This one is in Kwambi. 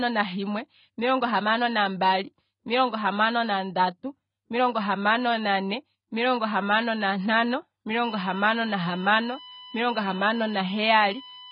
nahimwe, omilongo hamano nambali, omilongo hamano nandatu, omilongo hamano nane, omilongo hamano nantano, omilongo hamano nahamano, omilongo hamano naheyali,